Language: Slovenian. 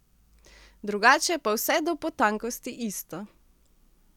Drugače pa vse do potankosti isto.